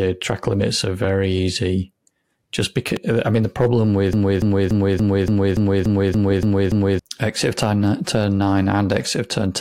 track limits are very easy. Just because I mean the problem with exit of turn, turn nine and exit of turn